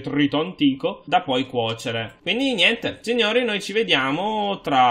detrito antico da poi cuocere. Quindi niente, signori, noi ci vediamo tra